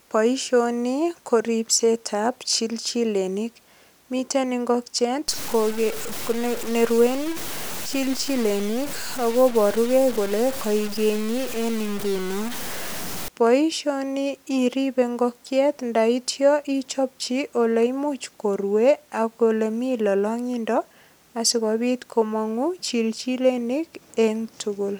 Boisioni ko ripset ab chilchilenik. Miten ingokiet koge, neruen chilchilenik ak kobaruge kole kaigenyi en inguno. Boisioni iripe ingokiet ndaityo ichopchi oleimuch korue ak olemi lolongindo asikopit komongu chilchilenik en tugul.